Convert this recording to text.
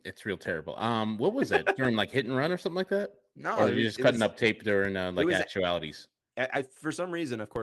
it's real terrible. Um, what was it during like hit and run or something like that? No, or you're just cutting was, up tape during uh, like was, actualities. I, I, for some reason, of course,